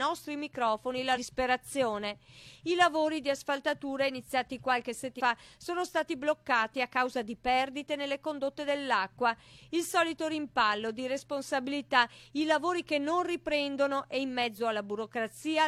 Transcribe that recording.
nostri microfoni la disperazione. I lavori di asfaltatura iniziati qualche settimana fa sono stati bloccati a causa di perdite nelle condotte dell'acqua. Il solito rimpallo di responsabilità, i lavori che non riprendono e in mezzo alla burocrazia